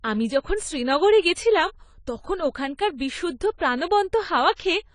আমি যখন শ্রীনগরে গেছিলাম তখন ওখানকার বিশুদ্ধ প্রাণবন্ত হাওয়া খেয়ে